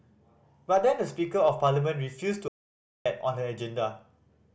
but then the speaker of parliament refused to that on the agenda